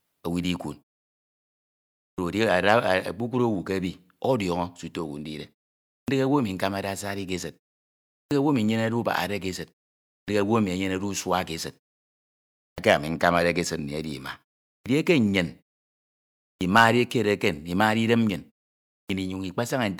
owu idikuud, koro edi a e kpukpru owu ke ebi ọdiọñọ sute owu ami ndide idighe owu emi nkamade asani ke esid, idighe ọwu nnyenede ubahare ke esid idighe owu emi enyenede usa ke esid, eke ami nkamade ke esid ini edi ma edieke nnyin imade kied ekan imade idem nnyin, nnyin inyin ukpasaña nte